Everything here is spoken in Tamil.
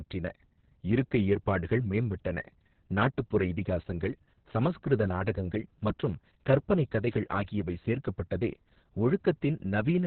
மாற்றின, இருக்கை ஏற்பாடுகள் மேம்பட்டன, நாட்டுப்புற இதிகாசங்கள், சமசுகிருத நாடகங்கள் மற்றும் கற்பனைக் கதைகள் ஆகியவை சேர்க்கப்பட்டதே ஒழுக்கத்தின் நவீன